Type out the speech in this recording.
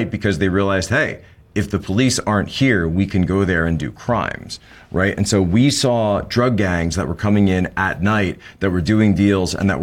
because they realized, hey, if the police aren't here, we can go there and do crimes, right? And so we saw drug gangs that were coming in at night, that were doing deals, and that